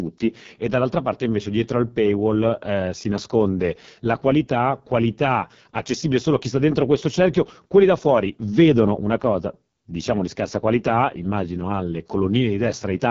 tutti, e dall'altra parte invece dietro al paywall eh, si nasconde la qualità, qualità accessibile solo a chi sta dentro questo cerchio, quelli da fuori vedono una cosa diciamo di scarsa qualità, immagino alle colonnine di destra i